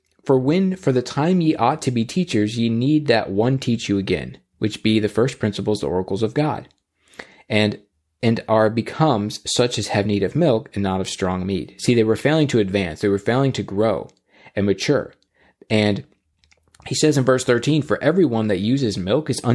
for when for the time ye ought to be teachers, ye need that one teach you again, which be the first principles, the oracles of God, and and are becomes such as have need of milk and not of strong meat. See, they were failing to advance, they were failing to grow and mature. And he says in verse 13, For everyone that uses milk is